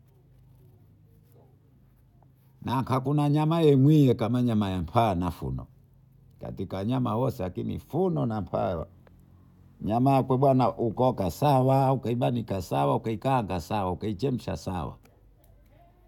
Nahakuna nyama mwiee kama nyama ya paa na funo katika nyama wose lakini funo na paa ukioka sawa, ukabanika sawa, ukakaanga sawa, ukaichemsha sawa.